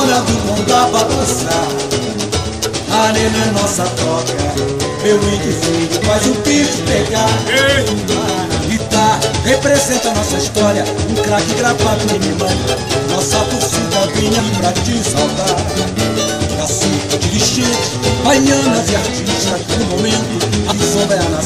do mundo a balançar A arena é nossa toca Meu índio faz o bicho pegar Guitar representa nossa história Um craque gravado em memória Nossa torcida vem aqui pra te saudar de dirigente, baianas e artistas governação